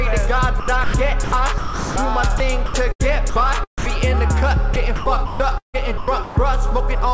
to God, but I get high. Do my thing to get by. We be cut, getting fucked up, getting drunk, bruh. Smoking on